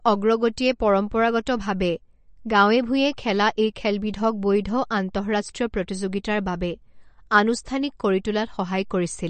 অগ্ৰগতিয়ে পৰম্পৰাগতভাৱে গাঁৱে ভূঞে খেলা এই খেলবিধক বৈধ আন্তঃৰাষ্ট্ৰীয় প্ৰতিযোগিতাৰ বাবে আনুষ্ঠানিক কৰি তোলাত সহায় কৰিছিল।